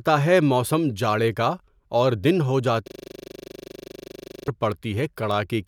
آتا ہے موسم جاڑے کااور دن ہوجاتے پڑتی ہے کڑاکے